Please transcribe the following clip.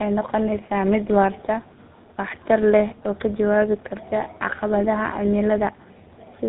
noqonaysaa mid waarta, waxtar leh oo ka jawaabi karta caqabadaha cimilada.